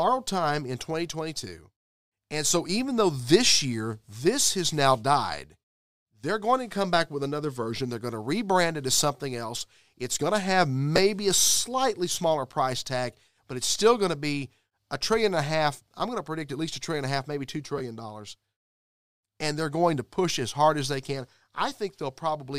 borrowed time in 2022. And so even though this year this has now died, they're going to come back with another version. They're going to rebrand it as something else. It's going to have maybe a slightly smaller price tag, but it's still going to be a trillion and a half. I'm going to predict at least a trillion and a half, maybe $2 trillion. And they're going to push as hard as they can. I think they'll probably